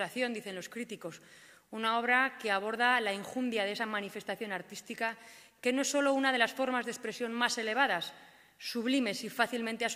ilustración, dicen los críticos. Una obra que aborda la injundia de esa manifestación artística, que no es solo una de las formas de expresión más elevadas, sublimes y fácilmente